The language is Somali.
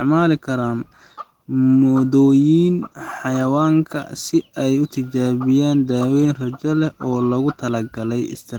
isticmaali karaan moodooyinka xayawaanka si ay u tijaabiyaan daawayn rajo leh oo loogu talagalay